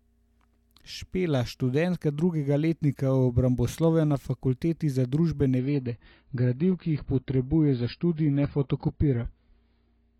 Špela, študentka drugega letnika obramboslovja na fakulteti za družbene vede, gradiv, ki jih potrebuje za študij, ne fotokopira.